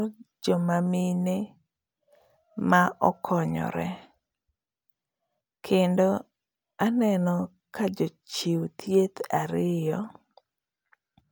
joma mine ma okonyore. Kendo aneno ka jochiw thieth ariyo